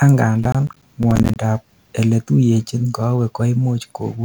angandan, ngwonindap eletuyechin kowek koimuch kobur